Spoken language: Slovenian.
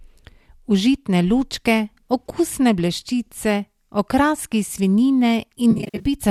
Užitne lučke, okusne bleščice, okraski iz svinjine in jerebica